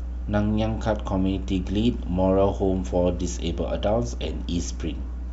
Nanyang Khek Community Moral Home for Disabled Adults and East Spring